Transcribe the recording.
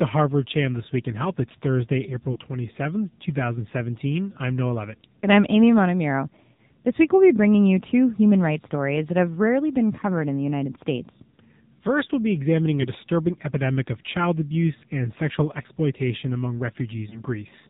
to Harvard Chan This Week in Health. It's Thursday, April 27th, 2017. I'm Noah Leavitt. And I'm Amy Montemurro. This week we'll be bringing you two human rights stories that have rarely been covered in the United States. First, we'll be examining a disturbing epidemic of child abuse and sexual exploitation among refugees Greece.